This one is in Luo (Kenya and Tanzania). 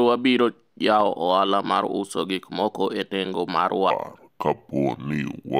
wabiro yawo ohala mar uso gik moko e nengo mar war kapo ni